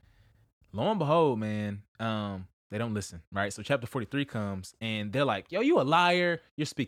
lo and behold, man. Um, they don't listen, right? So chapter 43 comes and they're like, yo, you a liar. You're speaking